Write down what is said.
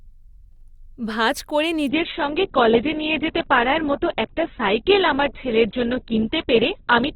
ভাঁজ করে নিজের সঙ্গে কলেজে নিয়ে যেতে পারার মতো একটা সাইকেল আমার ছেলের জন্য কিনতে পেরে আমি